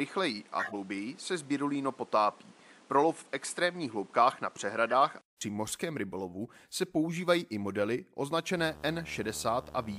rychleji a hlouběji se zbirulíno potápí. Pro lov v extrémních hloubkách na přehradách a při mořském rybolovu se používají i modely označené N60 a